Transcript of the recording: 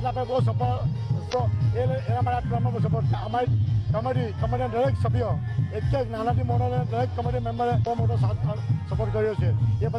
આપે બહુ સપોર્ટ આપ્યો એ એના માટે આટલો બહુ સપોર્ટ અમારી કમિટી કમિટીના દરેક સભ્યો એક એક નાનાથી મોટાને દરેક કમિટી મેમ્બરે બહુ મોટો સાથ સપોર્ટ કર્યો છે એ